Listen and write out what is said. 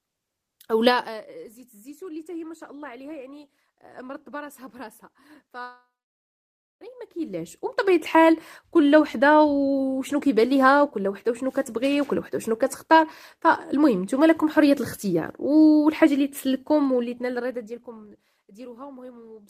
اولا آه، زيت الزيتون اللي تاهي ما شاء الله عليها يعني آه، مرطبه راسها براسها ما كاينلاش وبطبيعه الحال كل وحده وشنو كيبان ليها وكل وحده وشنو كتبغي وكل وحده وشنو كتختار فالمهم نتوما لكم حريه الاختيار والحاجه اللي تسلككم واللي تنال الرضا ديالكم ديروها ومهم